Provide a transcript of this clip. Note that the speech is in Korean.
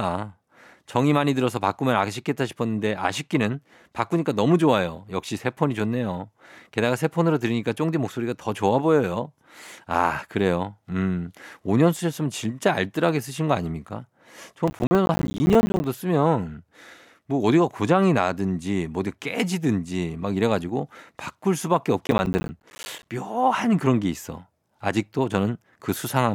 정이 많이 들어서 바꾸면 아쉽겠다 싶었는데 아쉽기는 바꾸니까 너무 좋아요. 역시 새 폰이 좋네요. 게다가 새 폰으로 들으니까 쫑디 목소리가 더 좋아 보여요. 아 그래요. 음 5년 쓰셨으면 진짜 알뜰하게 쓰신 거 아닙니까? 좀 보면 한 2년 정도 쓰면 뭐 어디가 고장이 나든지 뭐 어디 깨지든지 막 이래가지고 바꿀 수밖에 없게 만드는 묘한 그런 게 있어. 아직도 저는 그 수상함을